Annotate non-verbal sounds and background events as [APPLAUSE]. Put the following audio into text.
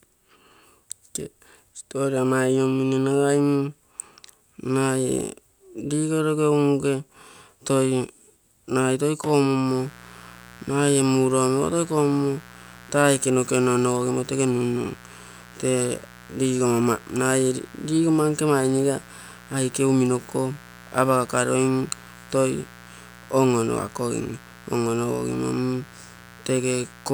[HESITATION] stole amainimu malaimu, mai dizeloge unge, twai maelekumumu maimulwa molukomu, tai kino kinono wamwetege nunu, te diuga mamaa, naili diumamaa, naili diimanke maanyiga naikiwa minokoo, aba akaleimu, twai ong'weno wako iyo, ong'wana wainoni, tege